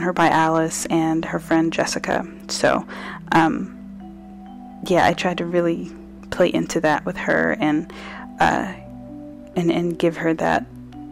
her by Alice and her friend Jessica. So, um, yeah, I tried to really play into that with her and uh, and and give her that